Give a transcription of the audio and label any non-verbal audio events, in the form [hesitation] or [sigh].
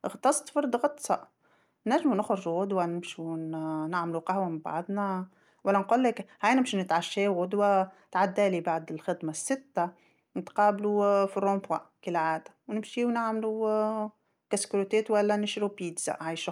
غطست فرد غطسه، نجمو نخرجو غدوه نمشو ن- نعملو قهوه مع بعضنا، ولا نقولك هيا نمشو نتعشاو غدوه، تعدالي بعد الخدمه السته، نتقابلو في الدوران كي العاده، ونمشيو نعملو [hesitation] كاسكروتات ولا نشرو بيتزا، عايشه